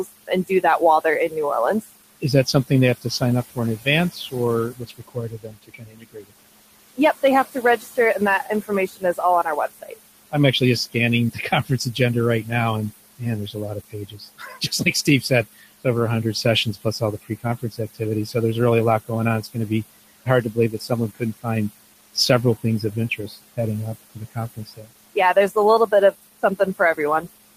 and do that while they're in New Orleans. Is that something they have to sign up for in advance or what's required of them to kind of integrate with that? Yep, they have to register, and that information is all on our website. I'm actually just scanning the conference agenda right now, and man, there's a lot of pages. just like Steve said, it's over 100 sessions plus all the pre conference activity. So there's really a lot going on. It's going to be hard to believe that someone couldn't find several things of interest heading out to the conference there. Yeah, there's a little bit of something for everyone. So,